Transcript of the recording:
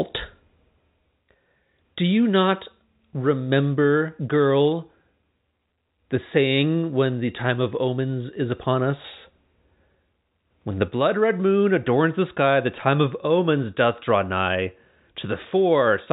Do you not remember, girl, the saying when the time of omens is upon us? When the blood red moon adorns the sky, the time of omens doth draw nigh. To the four